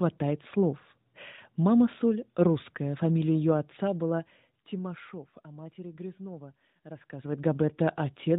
хватает слов». Мама Соль русская, фамилия ее отца была Тимошов о матери Грязнова, рассказывает Габетта. Отец